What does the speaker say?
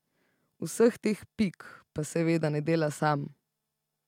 Vseh teh pik pa seveda ne dela sam.